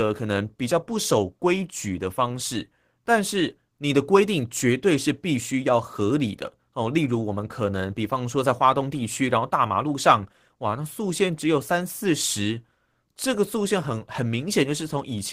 可能比较不守规矩的方式，但是你的规定绝对是必须要合理的哦。例如，我们可能比方说在华东地区，然后大马路上，哇，那速限只有三四十，这个速限很很明显，就是从以